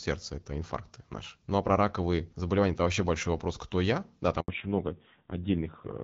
сердца, это инфаркты наши. Ну а про раковые заболевания это вообще большой вопрос, кто я. Да, там очень много отдельных